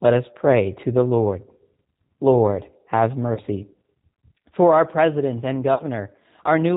let us pray to the Lord. Lord, have mercy. For our president and governor, our newly